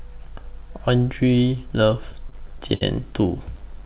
Andrew loves Jian Dui